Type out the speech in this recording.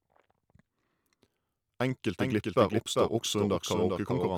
Enkelte glipper oppstod også under karaoke-konkurransen.